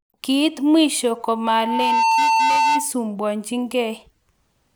Keit mwisho komelen kit nekisumbuanchiykei.